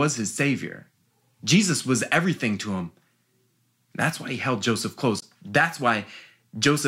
was his savior. Jesus was everything to him. That's why he held Joseph close. That's why Joseph